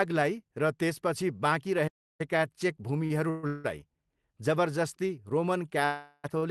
प्रागलाई र त्यसपछि बाँकी रहेका चेक भूमिहरूलाई जबरजस्ती रोमन क्याथोलिक